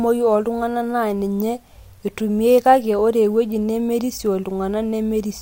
ooltung'anak naa ninye eitumiai kake ore ewueji nemerisio iltung'anak nemerisio